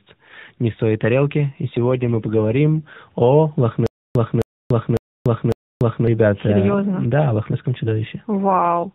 «Не в своей тарелке», и сегодня мы поговорим о лохнесском Ребята. Серьезно? Да, о лохнесском чудовище. Вау.